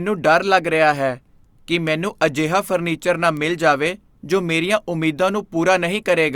ਡਰ ਲੱਗ ਰਿਹਾ ਹੈ ਕਿ ਮੈਨੂੰ ਅਜਿਹਾ ਫਰਨੀਚਰ ਨਾ ਮਿਲ ਜਾਵੇ ਜੋ ਮੇਰੀਆਂ ਉਮੀਦਾਂ ਨੂੰ ਪੂਰਾ ਨਹੀਂ ਕਰੇਗਾ।